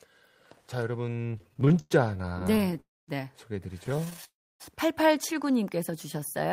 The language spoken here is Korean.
자, 여러분 문자 하나 네네. 네. 소개해드리죠. 8879님께서 주셨어요.